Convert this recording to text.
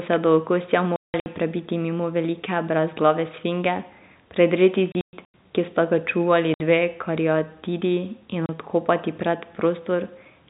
se do okostja morali prebiti mimo velike brezglave sfinge, predreti zid, ki sta ga čuvali dve kariatidi in odkopati predprostor,